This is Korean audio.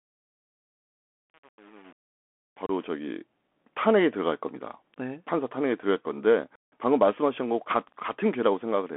일선 판사라도 저희는 바로 저기 탄핵에 들어갈 겁니다. 네. 판사 탄핵에 들어갈 건데 방금 말씀하신 거 가, 같은 괴라고 생각을